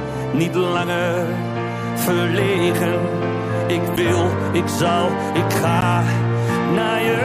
niet langer verlegen. Ik wil, ik zal, ik ga naar je